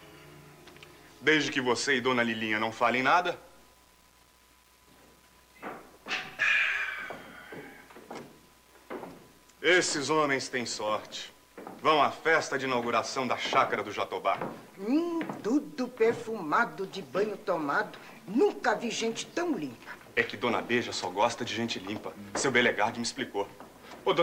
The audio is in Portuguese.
Desde que você e Dona Lilinha não falem nada. Esses homens têm sorte. Vão à festa de inauguração da chácara do Jatobá. Hum, tudo perfumado, de banho tomado. Nunca vi gente tão limpa. É que Dona Beija só gosta de gente limpa. Seu Belegarde me explicou. Ô, Dona